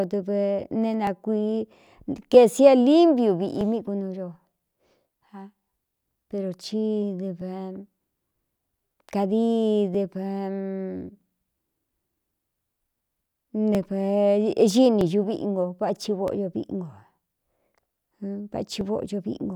o dɨvɨ ne nakui ke sie limpiu viꞌi míꞌi kunu ño pero cí dɨv kādi dɨv nɨv gíni ñuviꞌi ngo váꞌci voꞌ viꞌi no váchi vóꞌco viꞌi no